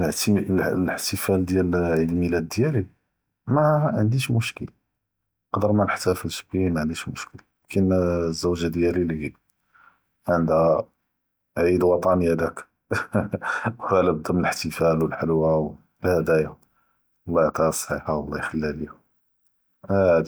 ללהח’תפאל דיאל אלעיד מילאד דיאלי מאאא ענדיש מושאקל קאדר מנחתפאלש ביה מאענדיש מושאקל, כימא אלזוגה דיאלי לי ענדה עיד ואטני הדאק חהה דירלנא ח’תפאל ואלחלווה והדהאיה אללה יעטיהא אססה ויח’ליהא ליא, הד